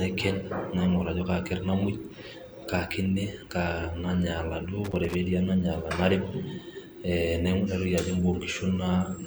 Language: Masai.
naiken, naing'or ajo kaa kerre namuoi, kaa kine kaa nanyaala duo ore paa ketii enanyaala, narem, Eee naitoki alo boo oo nkishu